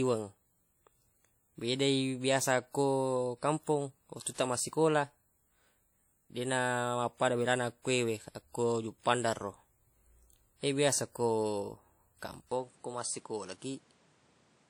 naliweng bedai biasa ko kampong wettuttaq massikola deq na mappada bela akkewe akko juppandang ro ye biasa ko kampong ko massikola kiq